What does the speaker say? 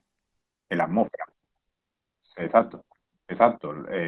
el atmósfera. Exacto, exacto.